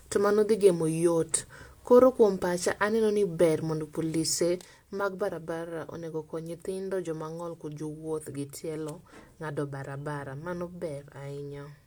to mano dhi kelo yot. Koro kuom pacha aneno ni ber mondo polise mag barabara onego okony nyithindo, jomong'ol kod jowuoth gi tielo ng'ado barabara, mano ber ahinya.